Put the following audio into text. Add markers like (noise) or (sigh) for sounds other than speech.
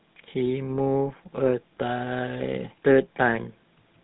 he moved A (unintelligible) third time